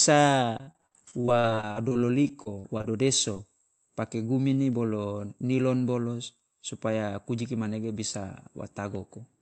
bisa wa dololiko wa dodeso pake gumini bolo nilon bolo supaya kwujiki manege bisa wa tagoko